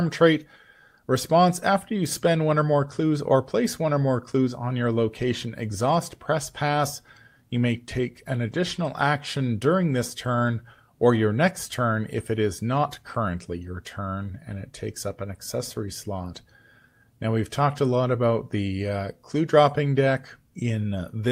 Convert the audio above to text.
trait. Response After you spend one or more clues or place one or more clues on your location, exhaust press pass. You may take an additional action during this turn or your next turn if it is not currently your turn and it takes up an accessory slot. Now, we've talked a lot about the uh, clue dropping deck in this